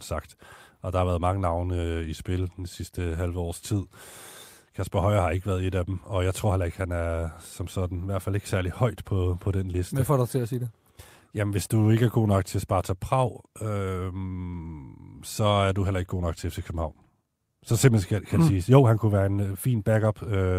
sagt. Og der har været mange navne øh, i spil den sidste halve års tid. Kasper Højer har ikke været et af dem, og jeg tror heller ikke, han er som sådan, i hvert fald ikke særlig højt på, på den liste. Hvad får dig til at sige det? Jamen, hvis du ikke er god nok til Sparta Prag, øh, så er du heller ikke god nok til FC København. Så simpelthen kan, kan mm. siges, jo, han kunne være en øh, fin backup-spiller